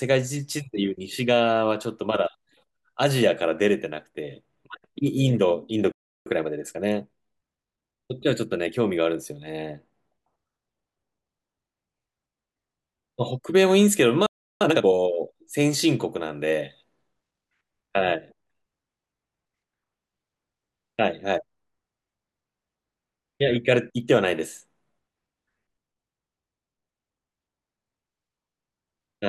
世界地図でいう西側はちょっとまだアジアから出れてなくて、イインド、インドくらいまでですかね。こっちはちょっとね、興味があるんですよね。まあ北米もいいんですけど、まあなんかこう、先進国なんで、はい、はい、はい。いや、行かれ、行ってはないです。は